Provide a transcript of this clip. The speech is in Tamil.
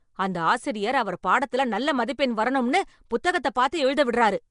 அந்த ஆசிரியர் அவர் பாடத்துல நல்ல மதிப்பெண் வரணும்னு புத்தகத்த பாத்து எழுத விடுறாரு.